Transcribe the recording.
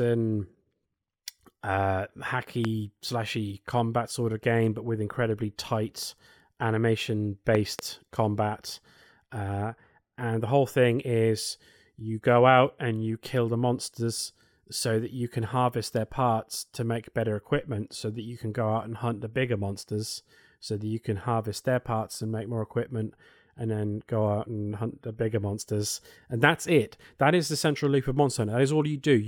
uh, hacky slashy combat sort of game, but with incredibly tight animation based combat. Uh, and the whole thing is you go out and you kill the monsters so that you can harvest their parts to make better equipment so that you can go out and hunt the bigger monsters so that you can harvest their parts and make more equipment and then go out and hunt the bigger monsters. And that's it. That is the central loop of Monster Hunter. That is all you do. You